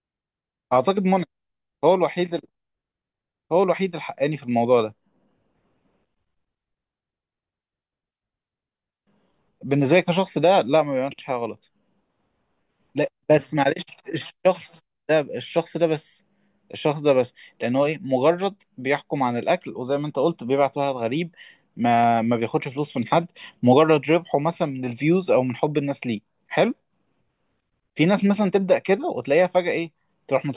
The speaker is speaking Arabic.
أعتقد منعش هو الوحيد هو الوحيد الحقاني في الموضوع ده بالنسبة لي كشخص ده لا ما بيعملش حاجة غلط لا بس معلش الشخص ده الشخص ده بس الشخص ده بس لان هو ايه مجرد بيحكم عن الاكل وزي ما انت قلت بيبعت واحد غريب ما ما بياخدش فلوس من حد مجرد ربحه مثلا من الفيوز او من حب الناس ليه حلو في ناس مثلا تبدا كده وتلاقيها فجاه ايه تروح